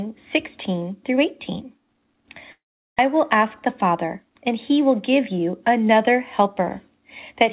16 through 18. I will ask the Father, and he will give you another helper, that